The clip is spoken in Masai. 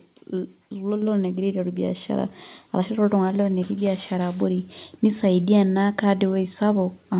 kulo leton egira aiteru biashara, arashu toltung'anak leton etii biashara eabori. Nisaidia ena kad ewoi sapuk